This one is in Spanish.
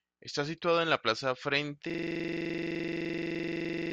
Está situada en la plaza frente